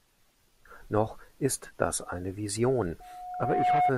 Noch ist das eine Vision, aber ich hoffe,